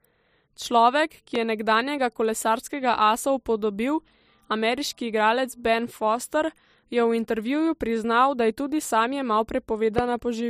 Človek, ki je nekdanjega kolesarskega asa upodobil, ameriški igralec Ben Foster, je v intervjuju priznal, da je tudi sam jemal prepovedana